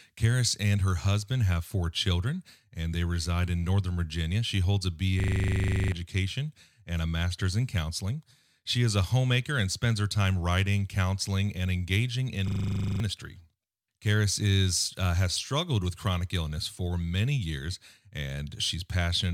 Karis and her husband have four children, and they reside in Northern Virginia. She holds a BA education and a master's in counseling. She is a homemaker and spends her time writing, counseling, and engaging in ministry. Karis is uh, has struggled with chronic illness for many years, and she's passionate